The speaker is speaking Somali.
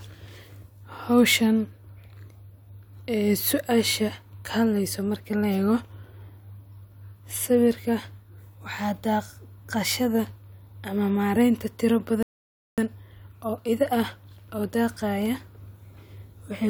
Howshan e suasha kahad leyso marki laego sawarka waxdaqashada ama mareynta tiribadan oo idha ah oo deqayo waxay